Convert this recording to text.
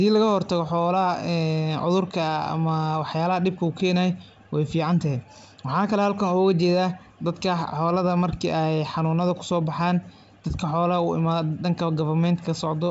lagaxortago cudurada ama waxyala diib ukenay way ficantexe, maxa kale xalkan ogu jedha dadk xoolada marki ay xanunada kusobahan, dadka xoolada uimadan, danka government kasocdo